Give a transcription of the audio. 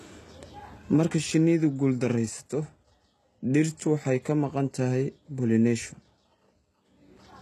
Marka shinnidu guuldarraysato, dhirtu waxa ay ka maqan tahay pollination.